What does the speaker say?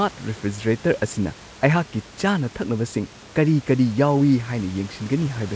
refrigerator ꯑꯁꯤꯅ ꯑꯩꯍꯥꯛꯀꯤ ꯆꯥꯅ-ꯊꯛꯅꯕꯁꯤꯡ ꯀꯔꯤ-ꯀꯔꯤ ꯌꯥꯎꯋꯤ ꯍꯥꯏꯅ ꯌꯦꯡꯁꯤꯟꯒꯅꯤ